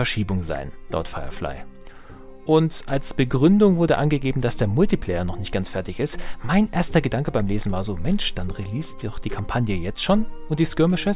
Verschiebung sein, laut Firefly. Und als Begründung wurde angegeben, dass der Multiplayer noch nicht ganz fertig ist. Mein erster Gedanke beim Lesen war so, Mensch, dann release doch die Kampagne jetzt schon und die Skirmishes